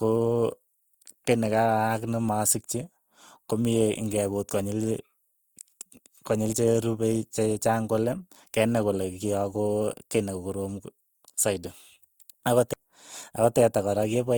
ko kei ne ka aak nemasikchi komye ng'ekuut konyil konyil cherupei che chaang kole, kenai kole kiyo ko kiy ne koroom saidi, akot ako teta kora